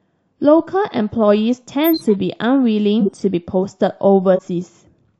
local employees tend to be unwilling to be posted overseas